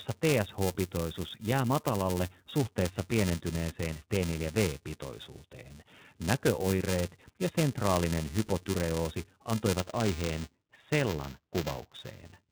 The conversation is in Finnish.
jossa TSH-pitoisuus jää matalalle suhteessa pienentyneeseen T4V-pitoisuuteen. Näköoireet ja sentraalinen hypotyreoosi antoivat aiheen sellan kuvaukseen.